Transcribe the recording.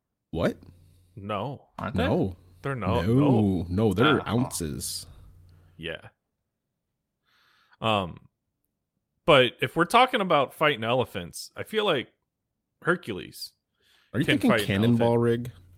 What? No, aren't they? No, they're no, no, no. no they're ah. ounces. Yeah. Um, but if we're talking about fighting elephants, I feel like Hercules. Are you can thinking cannonball rig?